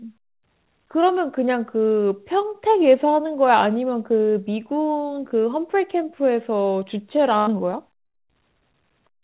그러면 그냥 그 평택에서 하는 거야? 아니면 그 미군 그 험프레이 캠프에서 주최를 하는 거야?